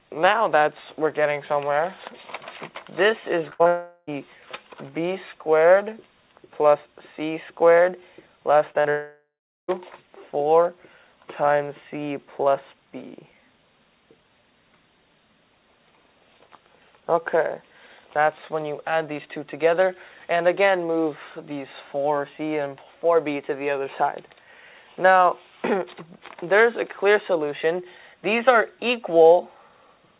now that's, we're getting somewhere. This is going be b squared plus c squared less than to 4 times c plus b. Okay. That's when you add these two together and again move these 4C and 4B to the other side. Now, there's a clear solution. These are equal